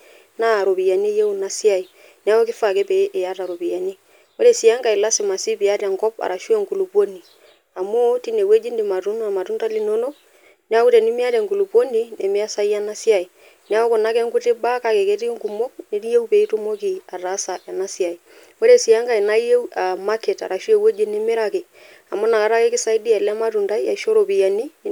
naa iropiyiani eyieu ina siai, niaku kifaa ake piata iropiyani. Ore sii enkae , lasima sii piata enkop arashu enkulupuoni amu tine wueji indim atuuno irmatunda linonok niaku tenimiata enkulupuoni nemiasayu ena siai. Niaku kuna ake mbaa , kake ketii inkumok niyieu pitumoki ataasa ena siai. Ore sii enkae naa iyieu market arshu ewueji nimiraki amu inakata ake kisaidia ele matundai aisho iropiyiani